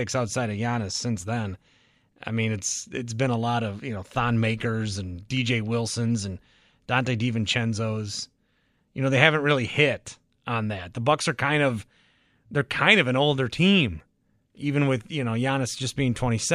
picks outside of Giannis since then. I mean, it's it's been a lot of you know Thon Makers and DJ Wilsons and Donte DiVincenzo's. You know, they haven't really hit on that. The Bucks are kind of they're kind of an older team, even with you know Giannis just being 27